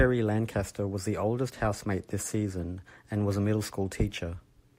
Gerry Lancaster was the oldest housemate this season, and was a middle school teacher.